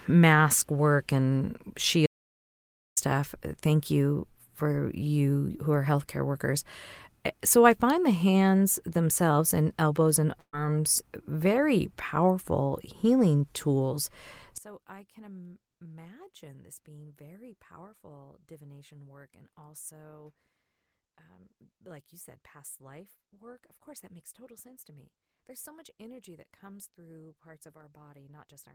mask work and shields stuff. Thank you for you who are healthcare workers. So I find the hands themselves and elbows and arms very powerful healing tools. So I can Im- imagine this being very powerful divination work and also um, like you said, past life work, of course, that makes total sense to me. There's so much energy that comes through parts of our body, not just our hands.